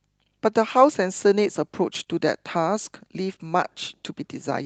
but the House and Senate's approach to that task leave much to be desired